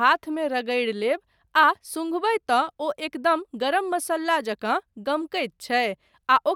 हाथमे रगड़ि लेब आ सुँघबै तँ ओ एकदम गरम मासाला जकाँ गमकैत छै आ